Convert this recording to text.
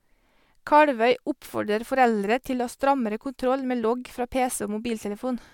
Kalvøy oppfordrer foreldre til å ha strammere kontroll med logg fra pc og mobiltelefon.